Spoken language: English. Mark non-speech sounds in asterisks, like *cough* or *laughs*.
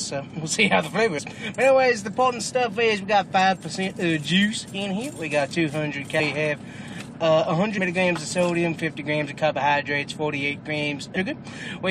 So *laughs* we'll see how the flavor is. But anyways, the important stuff is we got 5% juice in here. We got 200 We have uh, 190 milligrams of sodium, 50 grams of carbohydrates, 48 grams sugar. We